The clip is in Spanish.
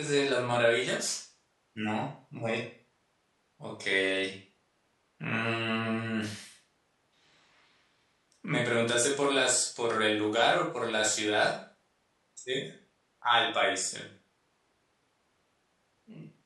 de las maravillas? No, muy. Ok. Mm, ¿me preguntaste por las, por el lugar o por la ciudad? Sí. Ah, el país. el-